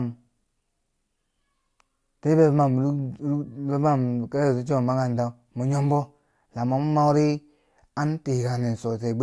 tibeu, n- n- n- yilam kero chi chom makarantau, mwa nyombo, amma mo mauri, an tikang nen sosai, bwe